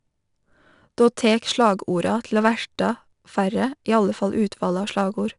Då tek slagorda til å verta færre - i alle fall utvalet av slagord.